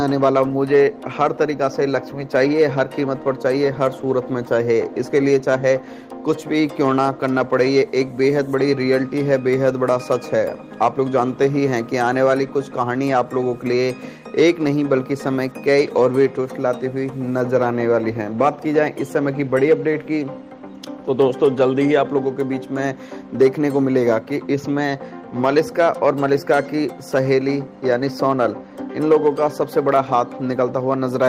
आने वाला मुझे हर तरीक़ा से लक्ष्मी चाहिए हर कीमत पर चाहिए हर सूरत में चाहिए इसके लिए चाहे कुछ भी क्यों ना करना पड़े ये एक बेहद बड़ी रियलिटी है बेहद बड़ा सच है आप लोग जानते ही हैं कि आने वाली कुछ कहानी आप लोगों के लिए एक नहीं बल्कि समय कई और भी टोस्ट लाती हुई नज़र आने वाली हैं बात की जाए इस समय की बड़ी अपडेट की तो दोस्तों जल्दी ही आप लोगों के बीच में देखने को मिलेगा कि इसमें मलिस्का और मलिस्का की सहेली यानी सोनल इन लोगों का सबसे बड़ा हाथ निकलता हुआ नजर